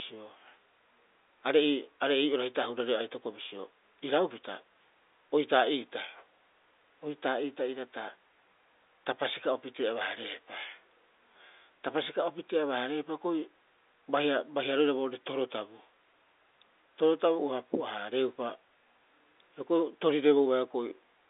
bisio, are'ei ora hita ahureu aitoko bisio, Oitaa'iita, oitaa'iita iiraa ta pasikaopitee aba- hareepa ta pasika'opitee abahareepa hioko'i baiha baiha roira boorii Torotamu. Torotam uaha pu'ahaareupa, hioko'i torirebouba hioko'i